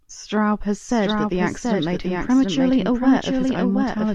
Straub has said that the accident made him prematurely aware of